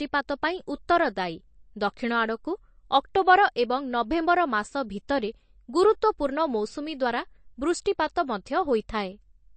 ବୃଷ୍ଟିପାତ ପାଇଁ ଉତ୍ତରଦାୟୀ, ଦକ୍ଷିଣ ଆଡ଼କୁ, ଅକ୍ଟୋବର ଏବଂ ନଭେମ୍ବର ମାସ ଭିତରେ ଗୁରୁତ୍ୱପୂର୍ଣ୍ଣ ମୌସୁମୀ ଦ୍ଵାରା ବୃଷ୍ଟିପାତ ମଧ୍ୟ ହୋଇଥାଏ ।